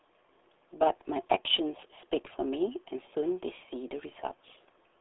but my actions speak for me and soon they see the results